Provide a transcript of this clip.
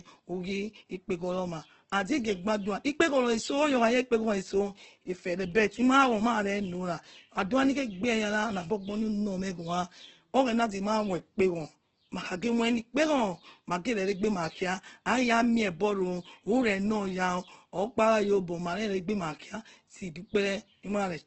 ugie ikpeghoro mah and he geh gbadua ikpeghoro etso oya okha ye ikpeghoror etso oya okha ye ikpeghoro etso efere but imawo marenora aduanikhegbe eyara nabor ogbor nunor meh wa oghena zema moi ikpegor makhe moi eni ikpegor magere regbe ma kia aya mie borrowa ureno yao okparaya obor mare re egbe ma kia ti ukpere nura re